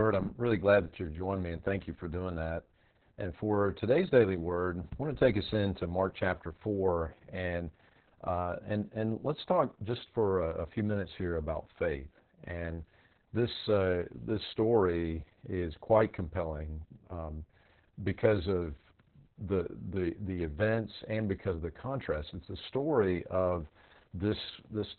I'm really glad that you've joined me and thank you for doing that. And for today's Daily Word, I want to take us into Mark chapter 4 and uh, and, and let's talk just for a, a, few minutes here about faith. And this, uh, this story is quite compelling um, because of the, the, the events and because of the contrast. It's the story of this, this